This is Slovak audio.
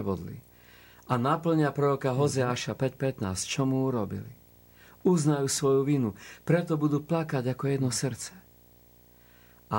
prebodli. A naplňa proroka Hozeáša 5.15, čo mu urobili uznajú svoju vinu, preto budú plakať ako jedno srdce.